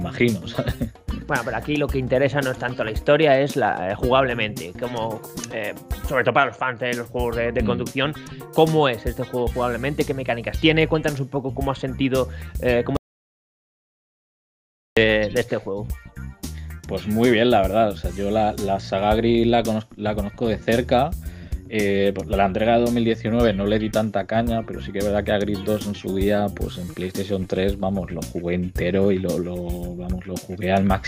imagino, ¿sabes? Bueno, pero aquí lo que interesa no es tanto la historia, es la, eh, jugablemente, como, eh, sobre todo para los fans de los juegos de, mm. conducción, cómo es este juego jugablemente, qué mecánicas tiene, cuéntanos un poco cómo has sentido, eh, cómo de, este juego. Pues muy bien, la verdad. O sea, yo la, saga Gris la conozco de cerca. Eh, pues, la entrega de 2019 no le di tanta caña, pero sí que es verdad que a Gris 2 en su día, pues en PlayStation 3, vamos, lo jugué entero y lo, lo, vamos, lo jugué al máximo.